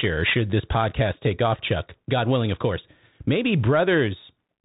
should this podcast take off, Chuck, God willing, of course, maybe brothers